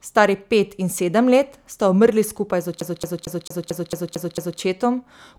stari pet in sedem let, sta umrli skupaj z očetom,